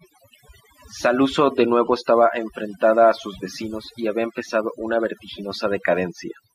Saluzzo de nuevo estaba enfrentada a sus vecinos y había empezado una vertiginosa decadencia.